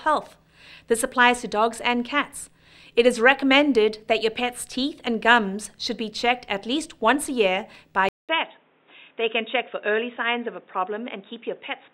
health. This applies to dogs and cats. It is recommended that your pet's teeth and gums should be checked at least once a year by your vet. They can check for early signs of a problem and keep your pet's